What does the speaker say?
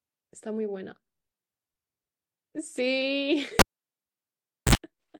Está muy buena. Sí,